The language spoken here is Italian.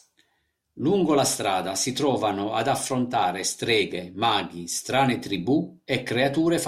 Lungo la strada si trovano ad affrontare streghe, maghi, strane tribù e creature